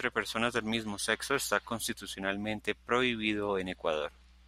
personas del mismo sexo está constitucionalmente prohibido en Ecuador.